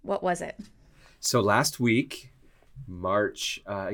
What was it? So last week, March, uh, I